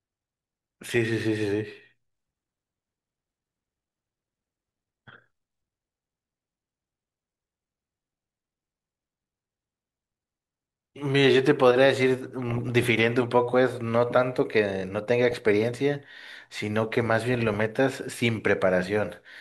Sí, sí, sí, sí, sí. Mira, yo te podría decir, mm, difiriendo un poco, es no tanto que no tenga experiencia, sino que más bien lo metas sin preparación.